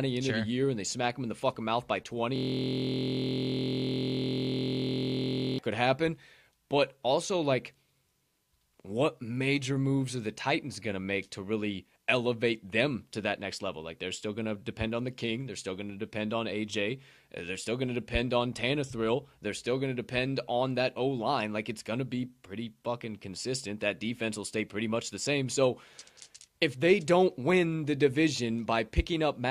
into sure. the year and they smack them in the fucking mouth by 20 could happen. But also like what major moves are the Titans going to make to really elevate them to that next level? Like they're still going to depend on the King, they're still going to depend on AJ, uh, they're still going to depend on Tana Thrill, they're still going to depend on that O line. Like it's going to be pretty fucking consistent. That defense will stay pretty much the same. So if they don't win the division by picking up